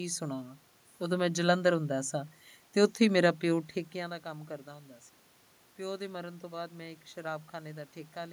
ਸੁਣਾਵਾਂ ਉਦੋਂ ਮੈਂ ਜਲੰਧਰ ਹੁੰਦਾ ਸਾਂ ਤੇ ਉੱਥੇ ਹੀ ਮੇਰਾ ਪਿਓ ਠੇਕਿਆਂ ਦਾ ਕੰਮ ਕਰਦਾ ਹੁੰਦਾ ਸੀ ਪਿਓ ਦੇ ਮਰਨ ਤੋਂ ਬਾਅਦ ਮੈਂ ਇੱਕ ਸ਼ਰਾਬਖਾਨੇ ਦਾ ਠੇਕਾ